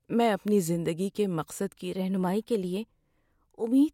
میں اپنی زندگی کے مقصد کی رہنمائی کے لیے امید